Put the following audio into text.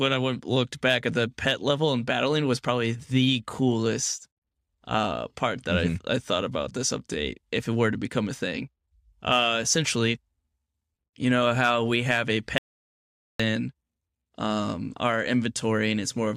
when I went looked back at the pet level and battling was probably the coolest uh, part that mm-hmm. I, I thought about this update if it were to become a thing. Uh, essentially, you know how we have a pet within um, our inventory, and it's more of